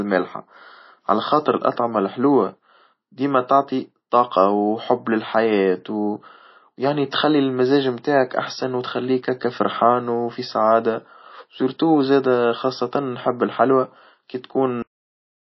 المالحة على خاطر الأطعمة الحلوة ديما تعطي طاقة وحب للحياة ويعني تخلي المزاج متاعك أحسن وتخليك هكا فرحان وفي سعادة سورتو زادة خاصة نحب الحلوى كي تكون